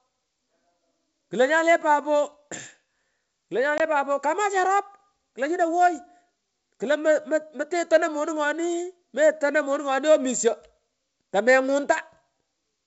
klo nyale papo ihh klo nyale papo kama cherop klo nyino wooy klo motetono monungoni metano monungoni omisho tamengunda